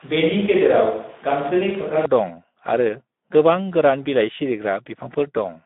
बेनि गेजेराव गांसोनि फोथार दं आरो गोबां गोरान बिलाइ सिरिग्रा बिफांफोर दं।